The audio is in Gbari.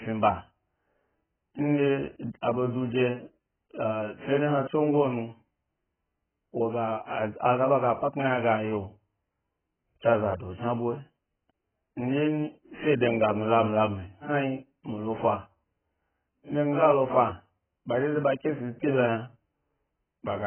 fni ba nɗye aɓe duje fyeri hna tsongo nu woga aza ɓaga pakna yna ga yi’o ke azado jna bo, nɗye nyi fyede miga gbmi labmi labmi hnayi milo’ fan dye miga lo’ fa ɓa yna ɓaga